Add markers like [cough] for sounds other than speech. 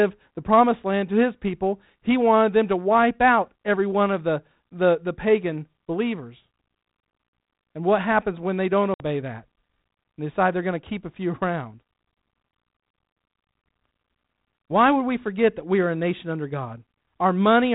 the promised land to his people, he wanted them to wipe out every one of the, the, the pagan believers. And what happens when they don't obey that? And they decide they're going to keep a few [laughs] around. Why would we forget that we are a nation under God? Our money,